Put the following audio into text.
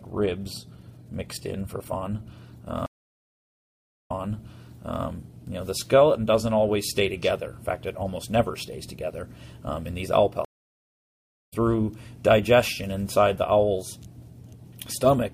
ribs mixed in for fun. Um, you know, the skeleton doesn't always stay together. In fact, it almost never stays together um, in these owl pellets. through digestion inside the owl's stomach,